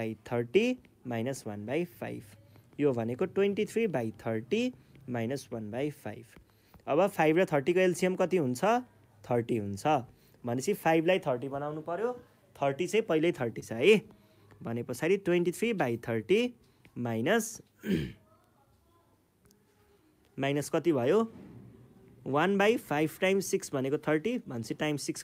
by thirty minus one by five यो भनेको twenty three by thirty minus one by five अब five र थर्टीको एलसिएम कति हुन्छ थर्टी हुन्छ भनेपछि फाइभलाई थर्टी बनाउनु पऱ्यो थर्टी चाहिँ पहिल्यै थर्टी छ है भने पछाडि twenty three by thirty minus minus कति भयो one by five times six भनेको थर्टी भनेपछि टाइम्स सिक्स